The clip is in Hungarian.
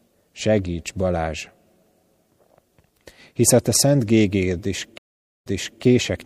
Segíts, Balázs! Hisz a te szent gégéd is kések